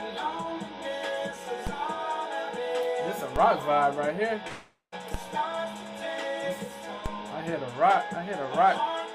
Yeah rock vibe right here. I hear the rock. I hear the rock